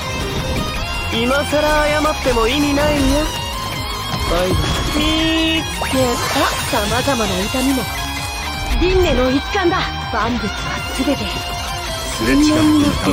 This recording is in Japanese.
入れず今さら謝っても意味ないよバイバイ見つけた様々な痛みも輪廻の一環だ万物は全てすれ違っていたもん